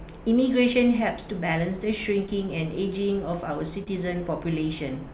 immigration helps to balance the shrinking and ageing of our citizen population